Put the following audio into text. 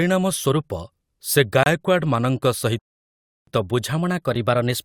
ପରିଣାମ ସ୍ୱରୂପ ସେ ଗାଏକ୍ୱାଡ଼ମାନଙ୍କ ସହିତ ବୁଝାମଣା କରିବାର ନିଷ୍ପତ୍ତି